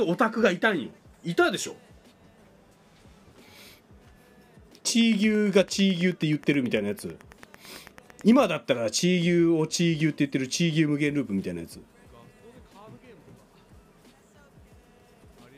オタクがいたんよいたでしょチー牛がチー牛って言ってるみたいなやつ今だったらチー牛をチー牛って言ってるチー牛無限ループみたいなやつ